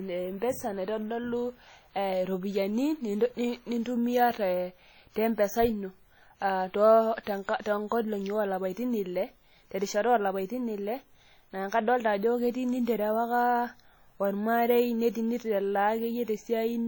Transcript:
e M-PESA naitodolu iropiyiani nintumia te M-PESA ino, aah tonkolong'i olapaitin ile, terishata olapaitin ile, na kadolta ajo ketii niterewaka ormarei, netii nitalaa akeyie tesiai